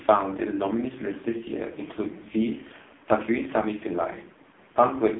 found in the nominees' list this year include V Pakirisamy Pillai Pang Guek